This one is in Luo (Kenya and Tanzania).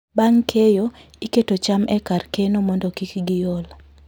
Bang' keyo, iketo cham e kar keno mondo kik giol.